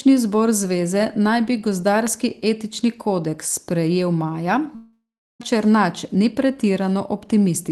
zbor zveze naj bi gozdarski etični kodeks sprejel maja, Černač ni pretirano optimističen.